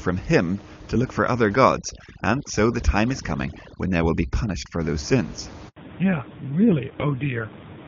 from him to look for other gods, and so the time is coming when they will be punished for those sins. Yeah, really, oh dear.